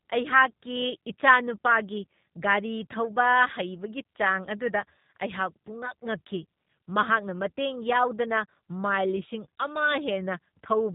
ꯑꯩꯍꯥꯛꯀꯤ ꯏꯆꯥꯅꯨꯄꯥꯒꯤ ꯒꯥꯔꯤ ꯊꯧꯕ ꯍꯩꯕꯒꯤ ꯆꯥꯡ ꯑꯗꯨꯗ ꯑꯩꯍꯥꯛ ꯄꯨꯡꯉꯛ ꯉꯛꯈꯤ꯫ ꯃꯍꯥꯛꯅ ꯃꯇꯦꯡ ꯌꯥꯎꯗꯅ ꯃꯥꯏꯜ ꯂꯤꯁꯤꯡ ꯑꯃ ꯍꯦꯟꯅ ꯊꯧꯕꯒꯤ